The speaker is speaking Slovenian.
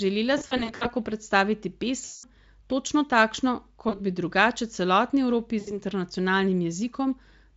Želela sva nekako predstaviti pesem, točno takšno, kot bi drugače celotni Evropi internacionalnim jezikom,